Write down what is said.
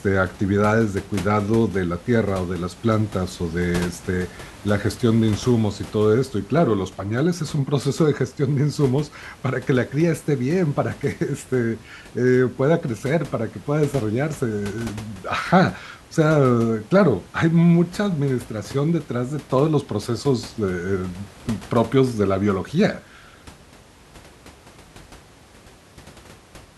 actividades de cuidado de la tierra o de las plantas o de este, la gestión de insumos y todo esto. Y claro, los pañales es un proceso de gestión de insumos para que la cría esté bien, para que este, eh, pueda crecer, para que pueda desarrollarse. Ajá, o sea, claro, hay mucha administración detrás de todos los procesos eh, propios de la biología.